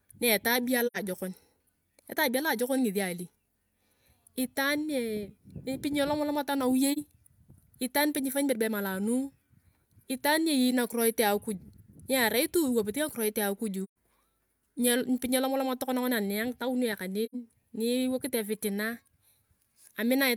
na etabia alojokon. etabia loajoker ngesi ali? Itaan nipe nyelomalamat anawiyei, itaan nipe nifanyi ibere be emalanu, itaani ni eyei nakiroit akuj, niarai tu iwapit akiroit akuj, nipe nyelomomat aniangitaunia kanen, nyiwekit epitina. amina ayong